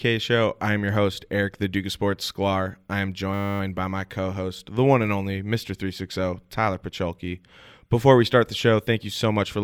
Show. I am your host, Eric, the Duke of Sports Sklar. I am joined by my co host, the one and only Mr. 360, Tyler Pacholke. Before we start the show, thank you so much for